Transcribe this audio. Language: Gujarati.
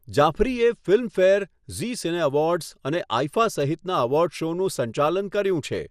જાફરીએ ફિલ્મફેર, ઝી સિને એવોર્ડ્સ અને આઈફા સહિતના એવોર્ડ શોનું સંચાલન કર્યું છે.